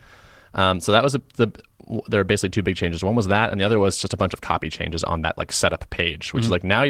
Um, so that was a, the there are basically two big changes. One was that, and the other was just a bunch of copy changes on that like setup page, which mm-hmm. is mm. like now you're